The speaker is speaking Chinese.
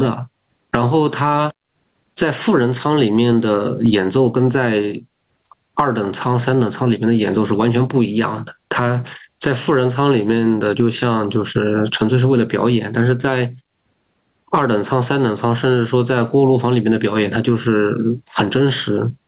的，然后他在富人舱里面的演奏跟在二等舱、三等舱里面的演奏是完全不一样的。他在富人舱里面的就像就是纯粹是为了表演，但是在二等舱、三等舱，甚至说在锅炉房里面的表演，他就是很真实，